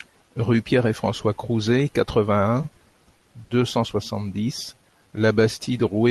Rue Pierre et François Crouzet, quatre-vingt-un, deux cent soixante-dix Labastide-Rouairoux